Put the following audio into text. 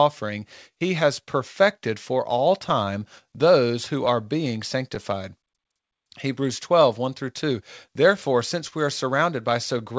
offering, he has perfected for all time those who are being sanctified. Hebrews 12, 1 through 2. Therefore, since we are surrounded by so great